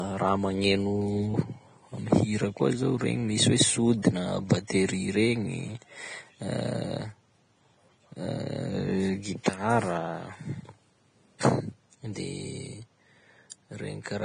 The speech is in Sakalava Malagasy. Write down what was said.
Raha magneno amy hira koa zao regny misy hoe: sodina, batery regny, gitara, de regny